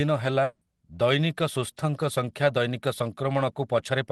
ଦିନ ହେଲା ଦୈନିକ ସୁସ୍ଥଙ୍କ ସଂଖ୍ୟା ଦୈନିକ ସଂକ୍ରମଣକୁ ପଛରେ